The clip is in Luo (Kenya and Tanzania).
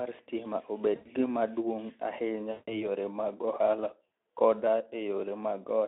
mar stima obed gima duong' ahinya yore mag ohala koda e yore mag